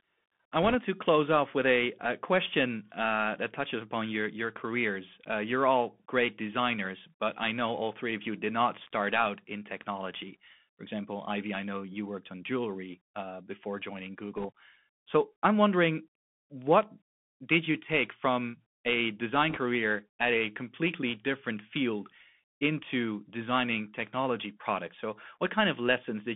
I wanted to close off with a, a question uh, that touches upon your your careers. Uh, you're all great designers, but I know all three of you did not start out in technology. For example, Ivy, I know you worked on jewelry uh, before joining Google. So I'm wondering, what did you take from a design career at a completely different field into designing technology products. So, what kind of lessons did